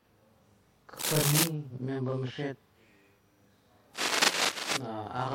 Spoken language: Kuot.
kakani meba maset "ha"